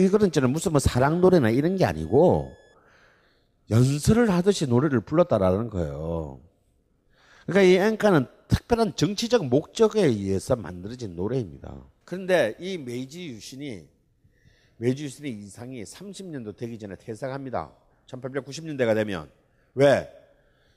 이거는 저는 무슨 뭐 사랑 노래나 이런 게 아니고 연설을 하듯이 노래를 불렀다라는 거예요. 그러니까 이 앵카는 특별한 정치적 목적에 의해서 만들어진 노래입니다. 그런데 이 메이지 유신이 메이지 유신의 이상이 30년도 되기 전에 퇴사합니다. 1890년대가 되면 왜